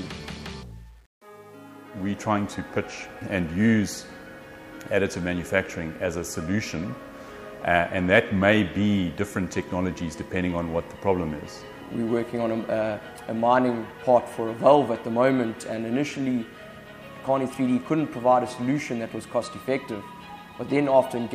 We're trying to pitch and use additive manufacturing as a solution, uh, and that may be different technologies depending on what the problem is. We're working on a, uh, a mining part for a valve at the moment, and initially Akhani 3D couldn't provide a solution that was cost effective. But then after